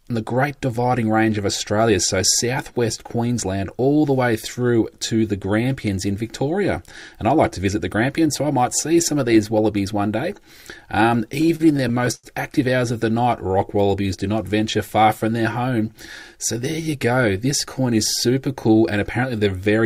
the Great Dividing Range of Australia, so southwest Queensland all the way through to the Grampians in Victoria. And I like to visit the Grampians, so I might see some of these wallabies one day. Um, even in their most active hours of the night, rock wallabies do not venture far from their home. So there you go. This coin is super cool, and apparently they're very